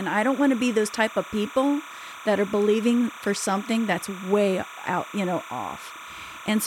And I don't want to be those type of people that are believing for something that's way out, you know, off. And